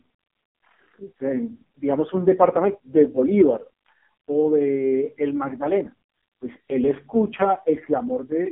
digamos, un departamento de Bolívar o de El Magdalena, pues él escucha el clamor de,